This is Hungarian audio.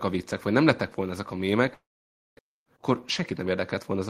a viccek, vagy nem lettek volna ezek a mémek, akkor senkit nem érdekelt volna ez